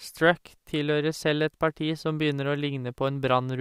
Struck tilhører selv et parti som begynner å ligne på en